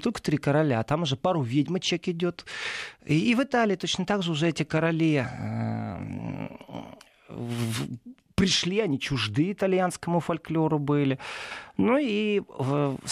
только три короля, а там уже пару ведьмочек идет. И, и в Италии точно так же уже эти короли э, в, пришли, они чужды итальянскому фольклору были. Ну и